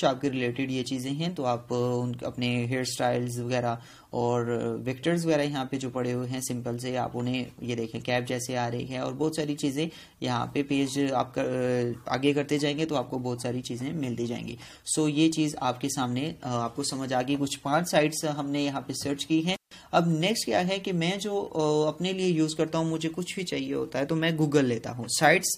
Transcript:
के रिलेटेड ये चीज़ें हैं तो आप उन अपने हेयर स्टाइल्स वगैरह और वेक्टर्स वगैरह यहाँ पे जो पड़े हुए हैं सिंपल से आप उन्हें ये देखें कैब जैसे आ रही है और बहुत सारी चीज़ें यहाँ पे पेज आप कर, आगे करते जाएंगे तो आपको बहुत सारी चीज़ें मिलती जाएंगी सो ये चीज़ आपके सामने आपको समझ आ गई कुछ पांच साइट्स हमने यहाँ पे सर्च की हैं अब नेक्स्ट क्या है कि मैं जो अपने लिए यूज़ करता हूँ मुझे कुछ भी चाहिए होता है तो मैं गूगल लेता हूँ साइट्स